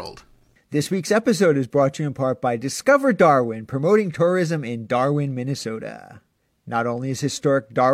World. This week's episode is brought to you in part by Discover Darwin, promoting tourism in Darwin, Minnesota. Not only is historic Darwin,